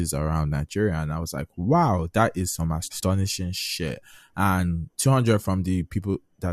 around Nigeria. And I was like, wow, that is some astonishing shit. And 200 from the people that